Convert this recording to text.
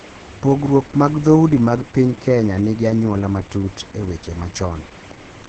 Pogruok mag dhoudi mag piny Kenya nigi anyuola matut e weche machon,